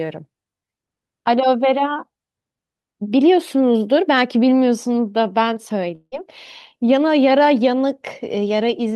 Aloe vera Biliyorsunuzdur, belki bilmiyorsunuz da ben söyleyeyim. Yana yara yanık e, yara izleri